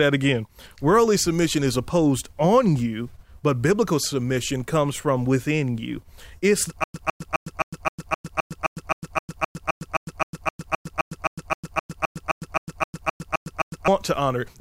that again. Worldly submission is opposed on you, but biblical submission comes from within you. It's I want to honor.